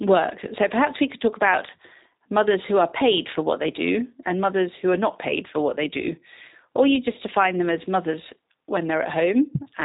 work. So perhaps we could talk about mothers who are paid for what they do and mothers who are not paid for what they do. Or you just define them as mothers when they're at home